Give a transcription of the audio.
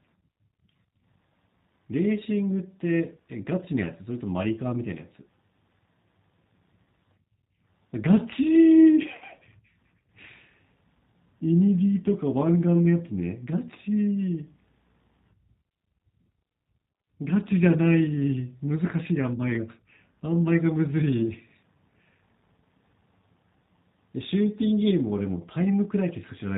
レーシングって、え、ガチのやつそれともマリカーみたいなやつガチーイニディとか湾岸のやつね。ガチーガチじゃない。難しい塩梅が。塩梅がむずい。でシューティングゲーム俺もうタイムクライチしか知らな